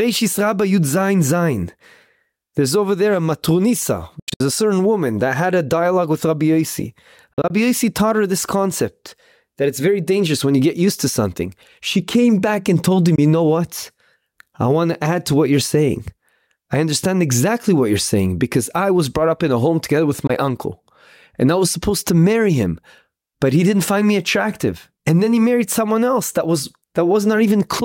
Yud Zain Zain. There's over there a matronisa, which is a certain woman that had a dialogue with Rabbi Yossi. Rabbi Yossi taught her this concept that it's very dangerous when you get used to something. She came back and told him, You know what? I want to add to what you're saying. I understand exactly what you're saying because I was brought up in a home together with my uncle and I was supposed to marry him, but he didn't find me attractive. And then he married someone else that was that was not even close